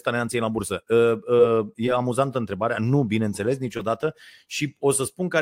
talenanții la bursă. Uh, uh, e amuzantă întrebarea, nu, bineînțeles, niciodată și o să spun care